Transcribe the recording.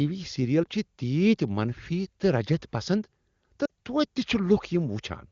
V serial چھ تیٖتۍ منفی تہٕ رجعت پسند تہٕ توتہٕ تہ چھ لکھ یم وچھان۔